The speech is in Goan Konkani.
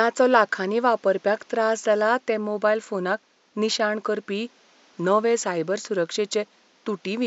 जाचो लाखांनी वापरप्यांक त्रास जाला ते मोबायल फोनांक निशाण करपी नवे सायबर सुरक्षेचे तूटीविशीं